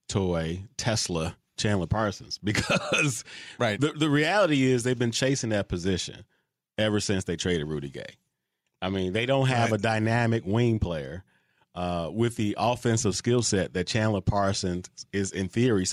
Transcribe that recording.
toy Tesla Chandler Parsons because right the, the reality is they've been chasing that position ever since they traded Rudy Gay I mean they don't have right. a dynamic wing player uh, with the offensive skill set that Chandler Parsons is in theory